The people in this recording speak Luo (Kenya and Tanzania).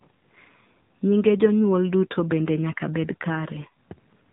nyinge jonyuol duto bende nyaka bed kare